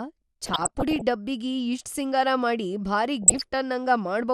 ಛಾ‌ಪುಡಿ ಡಬ್ಬಿಗಿ ಇಷ್ಟ್‌ ಸಿಂಗಾರ ಮಾಡಿ ಭಾರಿ ಗಿಫ್ಟ್‌ ಅನ್ನಂಗ ಮಾಡ್ಬೌದು